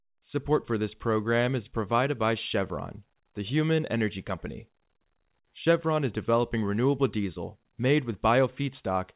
Support for this program is provided by Chevron, the human energy company. Chevron is developing renewable diesel made with biofeedstock